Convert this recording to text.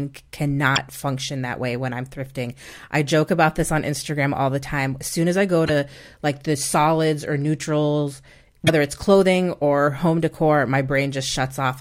cannot function that way when I'm thrifting. I joke about this on Instagram all the time. As soon as I go to like the solids or neutrals whether it's clothing or home decor, my brain just shuts off